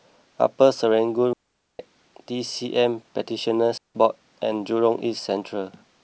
Upper Serangoon T C M Practitioners Board and Jurong East Central